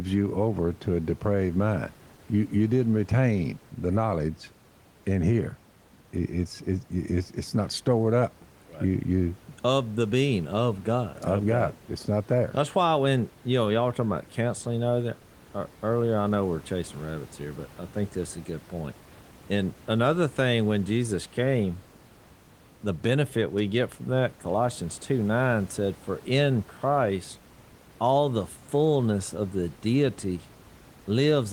you over to a depraved mind. You, you didn't retain the knowledge in here. It's, it's, it's, it's not stored up. Right. You, you of the being of God of, of God. God. It's not there. That's why when you know y'all were talking about counseling earlier, uh, earlier, I know we're chasing rabbits here, but I think this is a good point. And another thing, when Jesus came, the benefit we get from that, Colossians 2 9 said, For in Christ all the fullness of the deity lives